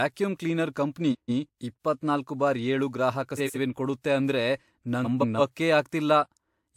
vacuum cleaner company ಇಪ್ಪತ್ನಾಲ್ಕು ಬಾರ್ ಏಳು ಗ್ರಾಹಕ ಸೇವೆನ್ ಕೊಡುತ್ತೆ ಅಂದ್ರೆ ನಂಗ್ ನಂಬಕ್ಕೇ ಆಗ್ತಿಲ್ಲ,